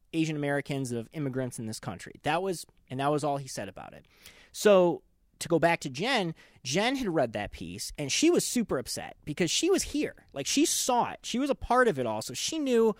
Asian Americans, of immigrants in this country. That was, and that was all he said about it. So to go back to Jen, Jen had read that piece and she was super upset because she was here. Like she saw it, she was a part of it all. So she knew,